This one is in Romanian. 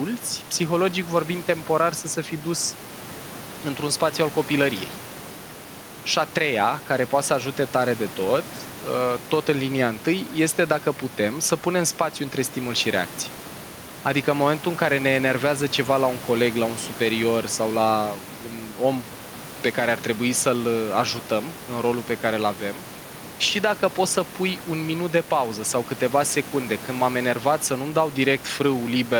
adulți, psihologic vorbind temporar să se fi dus într-un spațiu al copilăriei. Și a treia, care poate să ajute tare de tot, ă, tot în linia întâi, este dacă putem să punem spațiu între stimul și reacție. Adică în momentul în care ne enervează ceva la un coleg, la un superior sau la un om pe care ar trebui să-l ajutăm în rolul pe care îl avem, și dacă poți să pui un minut de pauză sau câteva secunde când m-am enervat să nu-mi dau direct frâu liber